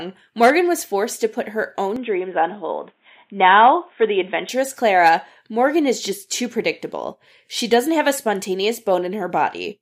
Morgan was forced to put her own dreams on hold. Now, for the adventurous Clara, Morgan is just too predictable. She doesn't have a spontaneous bone in her body.